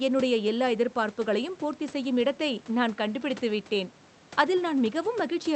என்னுடைய எல்லா எதிர்பார்ப்புகளையும் பூர்த்தி செய்யும் இடத்தை நான் கண்டுபிடித்து விட்டேன், அதில் நான் மிகவும்